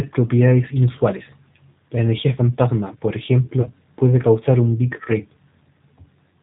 propiedades inusuales: la energía fantasma, por ejemplo, puede causar un Big Rip.